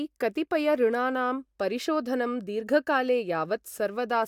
कतिपयऋणानां परिशोधनं दीर्घकाले यावत् सर्वदा